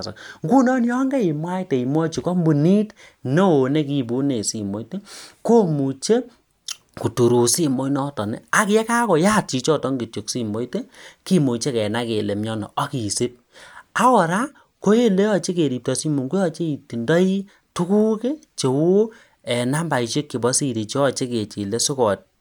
kasari ngunon yangaimwachi kambunit neon nikiibunen simoit komuche koturun simoit noton ayekakoyat chichiton simoit kimuche Kenai Kole miten ano akesib akoraa oleyache keribto simoit koyache itindoi tuguk cheu nambarishek chebo Siri cheyache Ile